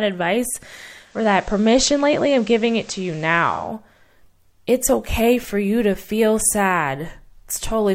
advice or that permission lately? I'm giving it to you now. It's okay for you to feel sad. It's totally